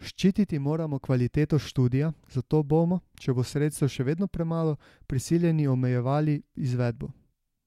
Ščititi moramo kvaliteto študija, zato bomo, če bo sredstev še vedno premalo, prisiljeni omejevali izvedbo.